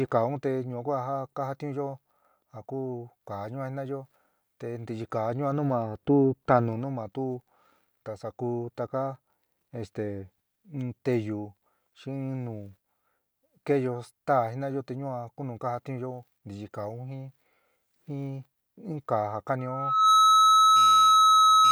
ntiyikaá te un ñua ku ja kajatiunyo ja ku kaá yuan jina'ayo te ntiyikaá ñua nu ma tu taánu nu ma tu ntasa ku taka este ñuteyu xi in nu keéyo staá jin'ayo ñua ku nu kajatiunyo ntiyikaá un jin jin in kaá ja kánio xini